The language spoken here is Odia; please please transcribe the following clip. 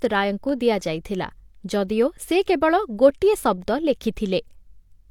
ରାୟଙ୍କୁ ଦିଆଯାଇଥିଲା, ଯଦିଓ ସେ କେବଳ ଗୋଟିଏ ଶବ୍ଦ ଲେଖିଥିଲେ ।